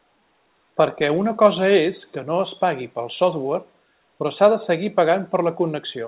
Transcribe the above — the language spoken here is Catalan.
Perquè una cosa és que no es pagui pel software, però s'ha de seguir pagant per la connexió.